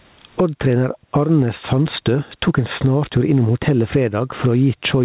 Odd-trener Arne Sandstø tok en snartur innom hotellet fredag for å gi Tchoyi